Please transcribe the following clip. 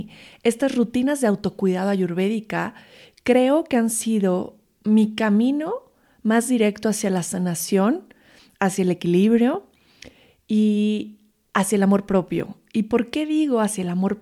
estas rutinas de autocuidado ayurvédica creo que han sido mi camino más directo hacia la sanación, hacia el equilibrio y hacia el amor propio. ¿Y por qué digo hacia el amor